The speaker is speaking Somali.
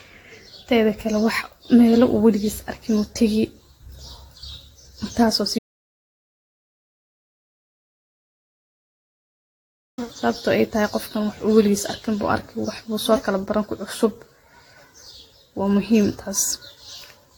tedikale wax mela uu weligiis arkan u tegi taaso si sababto ay tahay qofkan wuxuu weligiis arkin ayu soo arki, wax kucusub, waa muhim taas